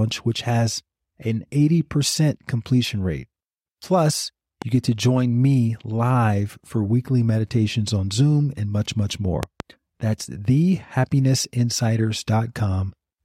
which has an 80% completion rate. Plus, you get to join me live for weekly meditations on Zoom and much, much more. That's thehappinessinsiders.com.